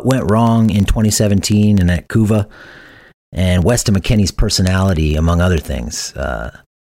went wrong in 2017 and at Couva, and Weston McKennie's personality, among other things. Uh,